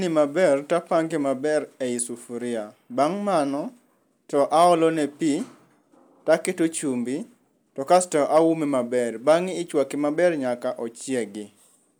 maber, tapange maber ei sufria. Bang' mano , aolone pi, taketo chumbi to kasto aume maber. Bang'e ichuake maber nyaka ochiegi.